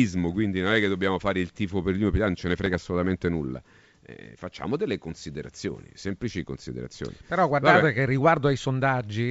quindi non è che dobbiamo fare il tifo per l'uno, non ce ne frega assolutamente nulla. Eh, facciamo delle considerazioni, semplici considerazioni. Però guardate Vabbè. che riguardo ai sondaggi,